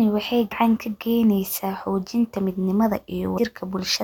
waxay gacan ka geysaneysaa xoojinta midnimada iyo wadajirka bulshada